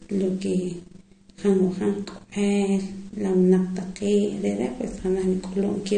lo ke han nwajaam k'o'el la winaq taqee' re' re' pues janaj nik'ulum